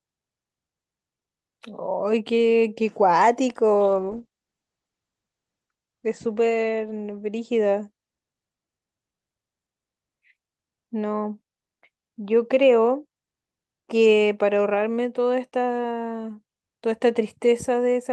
Ay, qué, qué cuático. Es súper brígida. No, yo creo. que para ahorrarme toda esta, toda esta tristeza de esa